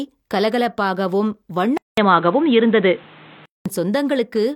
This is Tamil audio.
கலகலப்பாகவும் வண்ணமயமாகவும் இருந்தது. என் சொந்தகளுக்கு